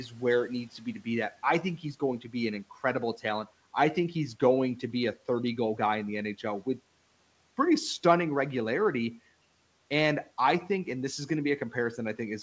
is where it needs to be to be that. I think he's going to be an incredible talent. I think he's going to be a 30 goal guy in the NHL with pretty stunning regularity. And I think, and this is going to be a comparison I think is